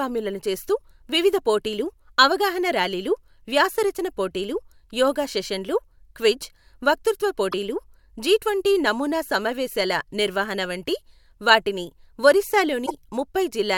భాగస్వాములను చేస్తూ వివిధ పోటీలు, అవగాహనా ర్యాలీలు, వ్యాసరచన పోటీలు, యోగా సెషన్లు, క్విజ్, వక్లృత్వపోటీలు, జిట్వంటీ నమూనా సమావేశాల నిర్వహణ వంటి వాటిని ఒరిస్సాలోని ముప్పై